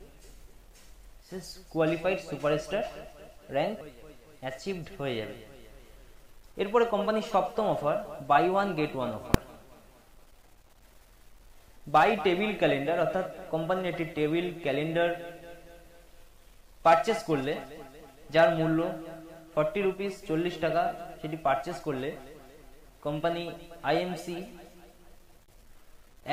qualified superstar rank achieved হয়ে যাবে এরপরে কোম্পানির সপ্তম offer buy one get one offer buy table calendar অর্থাৎ কোম্পানির একটি টেবিল ক্যালেন্ডার পারচেস করলে যার মূল্য ফর্টি রুপিস চল্লিশ টাকা সেটি পারচেস করলে কোম্পানি আইএমসি